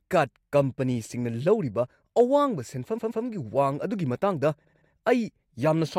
card ꯀꯝꯄꯅꯤꯁꯤꯡꯅ ꯂꯧꯔꯤꯕ ꯑꯋꯥꯡꯕ ꯁꯦꯟꯐꯝꯒꯤ ꯋꯥꯡ ꯑꯗꯨꯒꯤ ꯃꯇꯥꯡꯗ ꯑꯩ ꯌꯥꯝꯅ